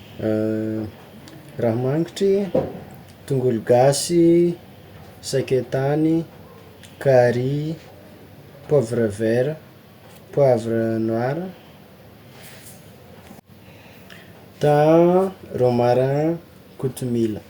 Raha mangitry: tongolo gasy, sakaitany, carry, poivre vert, poivre noir, thym, romarin, kotomila.